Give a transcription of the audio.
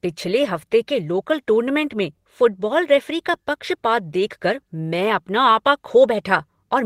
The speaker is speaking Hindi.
पिछले हफ्ते के लोकल टूर्नामेंट में फुटबॉल रेफरी का पक्षपात देखकर मैं अपना आपा खो बैठा और